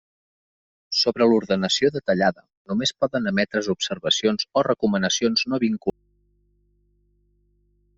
Sobre l'ordenació detallada només poden emetre's observacions o recomanacions no vinculants